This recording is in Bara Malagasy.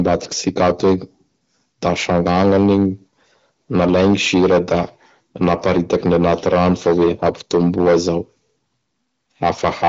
ambadikitsika ato igny. Da sagnagna anigny. Nalainy gny da naparitakiny anaty rano fa hoe hampitomboa zao. Hafahafa!